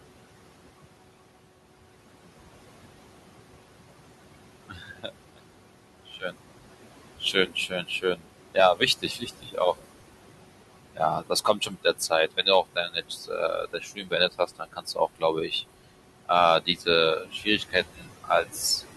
Schön. Schön, schön, schön. Ja, wichtig, wichtig auch. Ja, das kommt schon mit der Zeit. Wenn du auch dein, jetzt, äh, dein Studium beendet hast, dann kannst du auch, glaube ich, äh, diese Schwierigkeiten als